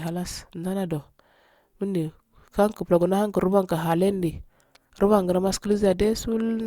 hadas dade don ndu nogun natunhallendi gumba gu hallendi guruban su majkubiyadesuldi